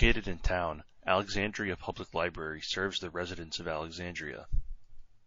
Located in town, Alexandria Public Library serves the residents of Alexandria.